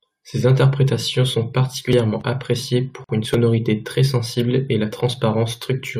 Ses interprétations sont particulièrement appréciées pour une sonorité très sensible et la transparence structurelle.